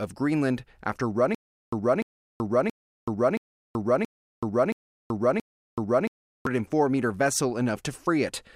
of Greenland after running 104 meter vessel enough to free it.